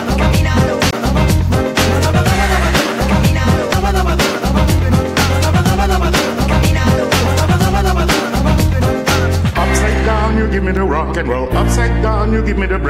rock and roll. Upside down, you give me the